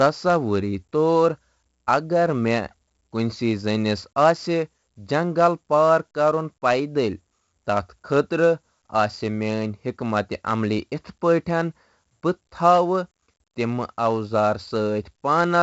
تصور کٔرِو زِ تۄہہِ چُھو پانہٕ پیدل جنٛگل تَران پیٚوان۔ تُہۍ کِتھ کٔنۍ چھِو تیار کران؟ تصور کٔرِو، اگر مےٚ کُنی زٲنۍ جنٛگل ترٛاوُن پیٚیہِ۔ بہٕ نِنہٕ تِم ہتھیار